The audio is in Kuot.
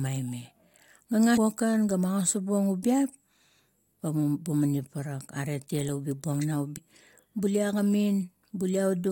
maime. Gagas buong kan ga magosarbuong ubiap, eba mumaning paparak, aret a tie la ubi buong naubi, bulia kamin, bulia